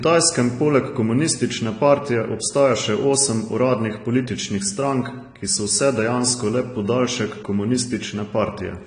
Kitajskem poleg komunistične partije obstaja še osem uradnih političnih strank, ki so vse dejansko le podaljšek komunistične partije.